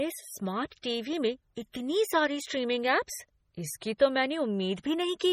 इस smart TV. में इतनी सारी स्ट्रीमिंग ऐप्स! इसकी तो मैंने उम्मीद भी नहीं की